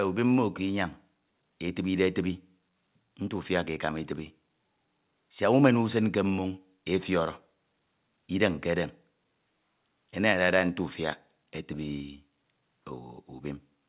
ubim mmo ƙ inyañ etibetibe, ntufiak ke ekama etibi siak umen e usin ke mmoñ, efiọrọ, ideñ ke deñ siak eda, ntufia edibi ubim.